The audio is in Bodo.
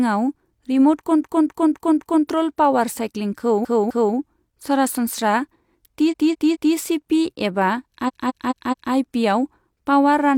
रिम'ट कन्ट्र'ल पावार साइक्लिंखौ सरासनस्रा टिसिपि एबा आइपिआव पावार